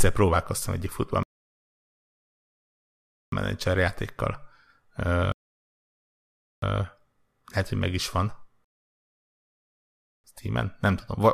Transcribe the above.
próbálkoztam egy futballmenedzser játékkal. Ö, lehet, hogy meg is van Steamen, nem tudom.